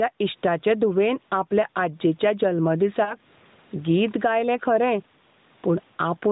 इश्टाचे धुवेन आपल्या आज्जेच्या जल्मदिसाक गीत गायलें खरें, पूण आपूण